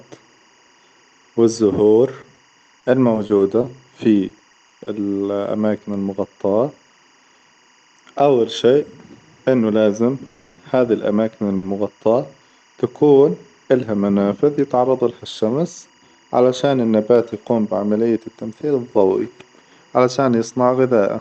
والزهور الموجودة في الأماكن المغطاء، أول شيء، إنه لازم هذي الأماكن المغطاء تكون إلها منافذ يتعرظ لها الشمس علشان يقوم النبات بعملية التمثيل الظوئي علشان يصنع غذاءة